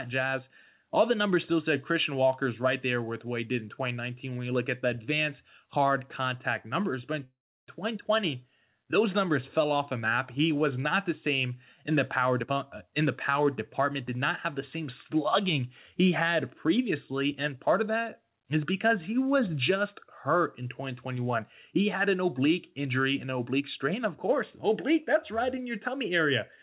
jazz all the numbers still said Christian Walker's right there with what he did in 2019 when you look at the advanced hard contact numbers. But in 2020, those numbers fell off a map. He was not the same in the power uh, in the power department. Did not have the same slugging he had previously, and part of that is because he was just hurt in 2021. He had an oblique injury, an oblique strain, of course. Oblique, that's right in your tummy area.